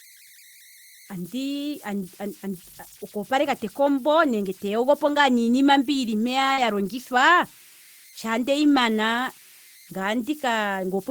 oku opaleka tekombo, nenge tandi yogo po ngaa niinima mbi yili mpeya ya longithwa, shaa ndeyi mana ngaye andika, nge opuna